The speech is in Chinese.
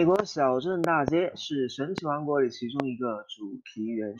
国小镇大街是神奇王国里其中一个主题园